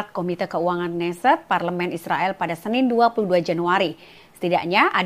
Komite Keuangan Neset Parlemen Israel pada Senin 22 Januari. Setidaknya ada